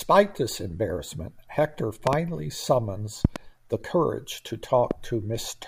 Despite this embarrassment, Hector finally summons the courage to talk to Miss